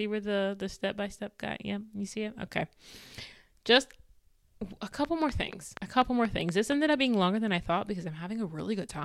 where the the step by step got? Yeah, you see it? Okay. Just a couple more things. A couple more things. This ended up being longer than I thought because I'm having a really good